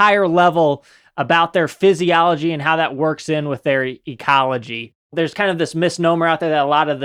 higher level about their physiology and how that works in with their e- ecology. There's kind of this misnomer out there that a lot of